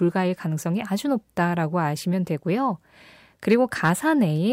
불가일 가능성이 아주 높다라고 아시면 되고요. 그리고 가사 내에